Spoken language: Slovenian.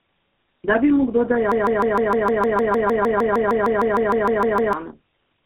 Da bi mu kdo dajal verjamem.